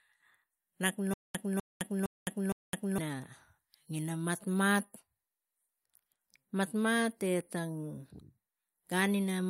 nak noli ina matmat. Matmat e tang gan ina